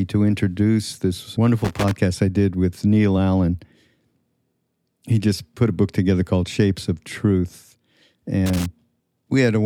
to introduce this wonderful podcast I did with Neal Allen. He just put a book together called Shapes of Truth, and we had a